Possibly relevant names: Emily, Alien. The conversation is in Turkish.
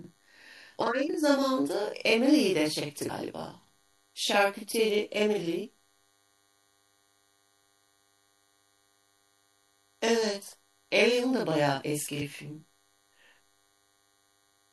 aynı zamanda Emily'yi de çekti galiba. Şarküteri Emily. Evet. Alien da bayağı eski film.